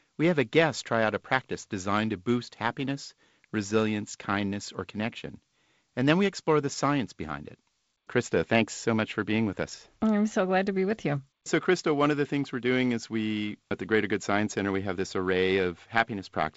we have a guest try out a practice designed to boost happiness, resilience, kindness, or connection. And then we explore the science behind it. Krista, thanks so much for being with us. I'm so glad to be with you. So, Krista, one of the things we're doing is we, at the Greater Good Science Center, we have this array of happiness